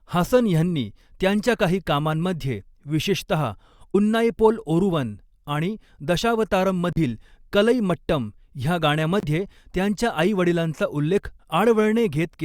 हासन ह्यांनी त्यांच्या काही कामांमध्ये, विशेषतहा 'उन्नाइपोल ओरुवन' आणि दशावतारम् मधील 'कलई मट्टम' ह्या गाण्यामध्ये, त्यांच्या आई वडिलांचा उल्लेख आडवळणे घेत